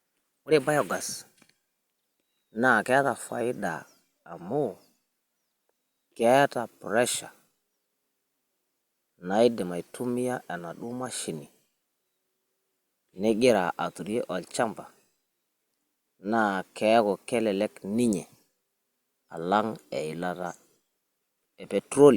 woore biogas naa ketaa faida amu ketaa pressure naidim aitumiaa enaa duoo mashini nigira aturiee olchamba neaku kelelek ninye alang petroli